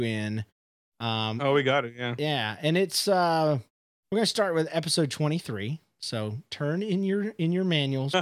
in. Um, oh, we got it. Yeah, yeah, and it's uh, we're gonna start with episode twenty three. So turn in your in your manuals,